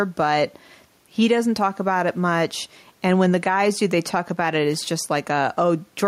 but he doesn't talk about it much. And when the guys do, they talk about it as just like a oh,